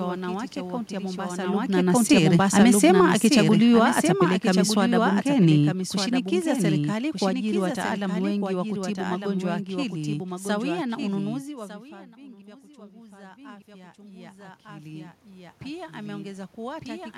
wa kiti cha uwakilishi wa wanawake kaunti ya Mombasa, Lubna Nasir, amesema akichaguliwa atapeleka miswada bungeni kushinikiza serikali kuajiri wataalamu wengi wa kutibu magonjwa ya akili sawia na ununuzi wa vifaa vingi vya kuchunguza afya ya akili. Pia ameongeza kuwa atahakikisha